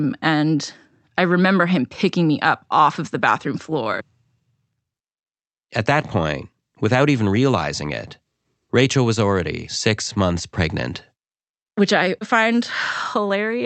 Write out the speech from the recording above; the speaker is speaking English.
and I remember him picking me up off of the bathroom floor. At that point, without even realizing it, Rachael was already six months pregnant. Which I find hilarious